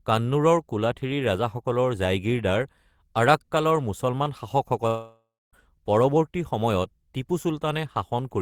কান্নুৰৰ কোলাথিৰি ৰাজাসকলৰ জাইগিৰদাৰ আৰাক্কালৰ মুছলমান শাসকসকলে পৰৱৰ্তী সময়ত টিপু চুলতানে শাসন